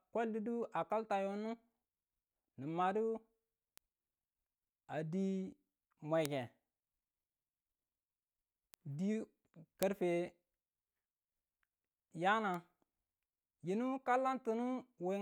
kwaldudu a kaltayonu, nu madu a dii mweke, dii karfe yaanang yinu kalatunu wenga